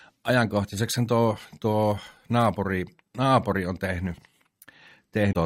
ajankohtaiseksi tuo, tuo naapuri, naapuri on tehnyt, tehnyt